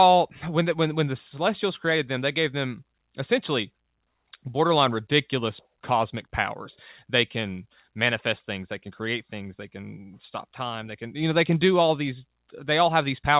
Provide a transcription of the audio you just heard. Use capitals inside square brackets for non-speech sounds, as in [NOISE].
all [SIGHS] when the, when when the Celestials created them, they gave them essentially borderline ridiculous cosmic powers. They can manifest things, they can create things, they can stop time, they can you know they can do all these. They all have these powers